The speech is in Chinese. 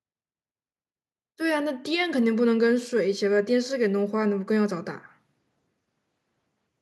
对呀，那电肯定不能跟水一起把电视给弄坏，那不更要找打？